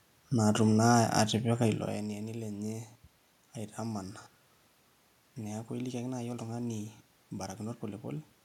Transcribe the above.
natum naa atipika ilo oinieni lenye, aitamana. neeku pee iliki ake naaji oltungani ibarakinot polepole